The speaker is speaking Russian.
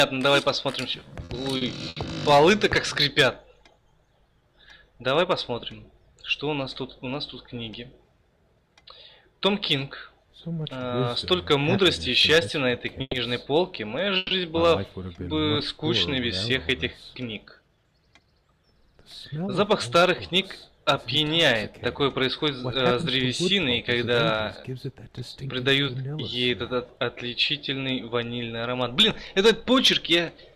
давай посмотрим. Ой, полы-то как скрипят. Давай посмотрим, что у нас тут. У нас тут книги. Том Кинг. А, столько мудрости и счастья на этой книжной полке. Моя жизнь а была бы скучной без всех этих книг. Запах старых книг опьяняет. Такое происходит э, с древесиной, когда придают ей этот отличительный ванильный аромат. Блин, этот почерк я...